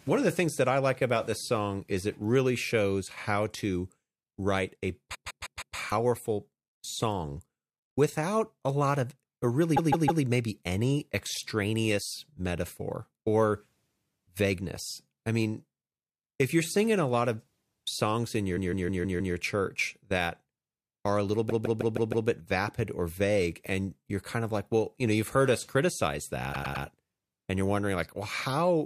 One of the things that I like about this song is it really shows how to write a powerful song without a lot of, or really maybe any extraneous metaphor or vagueness. I mean, if you're singing a lot of songs in your church that are a little bit vapid or vague and you're kind of like well you know you've heard us criticize that and you're wondering like well how